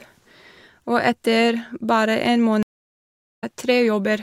Og etter bare en måned jeg tre jobber.